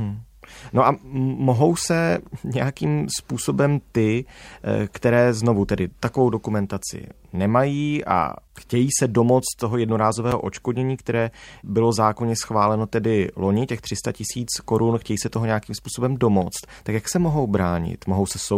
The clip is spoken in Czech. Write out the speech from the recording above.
Mm-hmm. No a mohou se nějakým způsobem ty, eh, které znovu tedy takovou dokumentaci nemají a chtějí se domoc toho jednorázového očkodnění, které bylo zákonně schváleno tedy loni, těch 300 tisíc korun, chtějí se toho nějakým způsobem domoct. Tak jak se mohou bránit? Mohou se